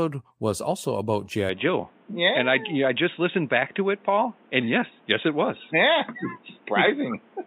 was also about G.I. Joe. Yeah. And I, I just listened back to it, Paul. And yes, yes, it was. Yeah. Surprising.